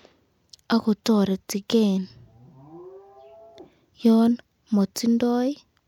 akotoretken yon matindo